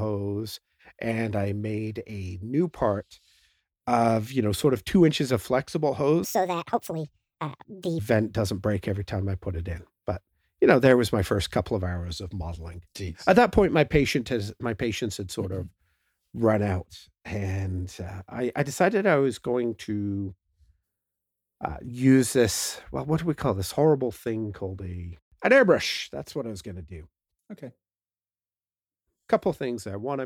hose, and I made a new part of you know sort of two inches of flexible hose so that hopefully uh, the vent doesn't break every time I put it in. But you know, there was my first couple of hours of modeling. Jeez. At that point, my patient has my patients had sort of mm-hmm. run out, and uh, I, I, decided I was going to uh, use this. Well, what do we call this horrible thing called a an airbrush? That's what I was going to do. Okay. Couple things there. One, I'm